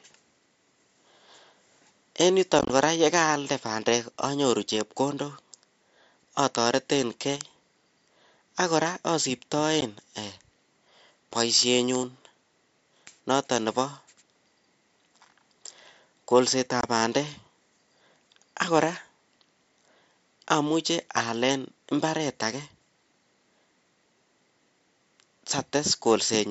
en yuton koraa yekarayalde bandek anyoruu chepkondok atareten gei akoraa asibtaen baishet nyun noton Nebo kolset ab bandek akoraa amuche ayalda ayalen imbaret age sates kolsenyun